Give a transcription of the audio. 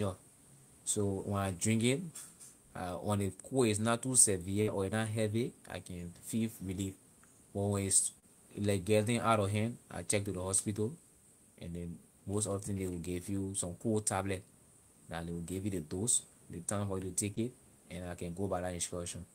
so when I drink it when ley cold is not too severe or a na heavy I can feel relieve but when is like getting out of hand I check to ley hospital and then most often ley will give you some cold tablet la ley will give you ley dose ley time for you to take it and I can go by la instruction.